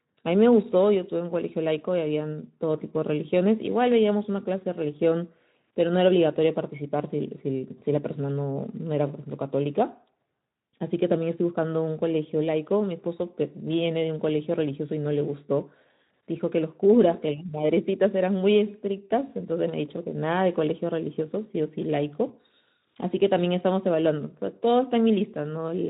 A mí me gustó, yo tuve un colegio laico y habían todo tipo de religiones. Igual veíamos una clase de religión, pero no era obligatorio participar si, si- si la persona no, no era, por ejemplo, católica. Así que también estoy buscando un colegio laico. Mi esposo pe- viene de un colegio religioso y no le gustó. Dijo que los curas, que las madrecitas eran muy estrictas, entonces me ha dicho que nada de colegio religioso, sí o sí laico. Así que también estamos evaluando. O sea, todo está en mi lista, ¿no?